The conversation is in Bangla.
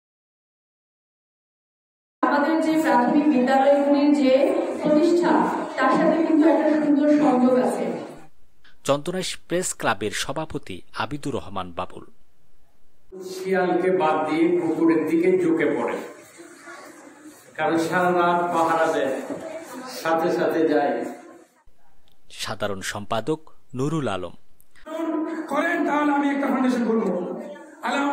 আমাদের যে প্রাথমিক বিদ্যালয়গুলির যে প্রতিষ্ঠা তার সাথে কিন্তু একটা সুন্দর সংযোগ আছে চন্দনাইশ প্রেস ক্লাবের সভাপতি আবিদুর রহমান বাবুল শিয়ালকে বাদ দিয়ে কুকুরের দিকে ঝুঁকে পড়ে কারণ সারা রাত পাহারা দেয় সাথে সাথে যায় সাধারণ সম্পাদক নুরুল আলম করেন তাহলে আমি একটা ফাউন্ডেশন করব